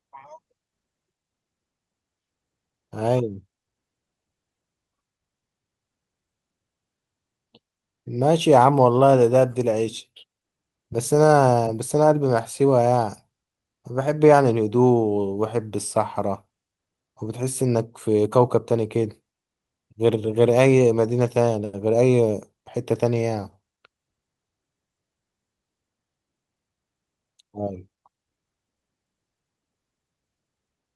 ايوه ماشي يا عم والله ده ده بدي العيش بس انا بس انا قلبي محسوبه يعني بحب يعني الهدوء وبحب الصحراء وبتحس انك في كوكب تاني كده غير غير اي مدينه تانية غير اي حته تانية يعني أيوة.